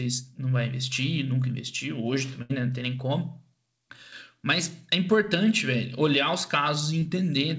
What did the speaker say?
vocês não vai investir, nunca investiu, hoje também, né? Não tem nem como. Mas é importante, velho, olhar os casos e entender,